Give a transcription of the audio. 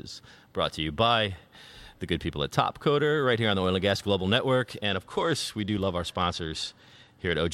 is brought to you by the good people at Topcoder, right here on the Oil and Gas Global Network, and of course we do love our sponsors here at